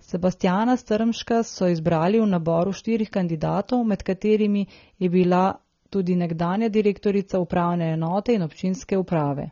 Sebastjana Strmška so izbrali v naboru štirih kandidatov, med katerimi je bila tudi nekdanja direktorica upravne enote in občinske uprave.